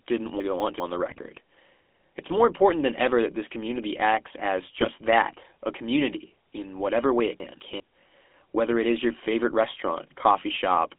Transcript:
didn't want to go on the record. It's more important than ever that this community acts as just that a community, in whatever way it can. Whether it is your favorite restaurant, coffee shop,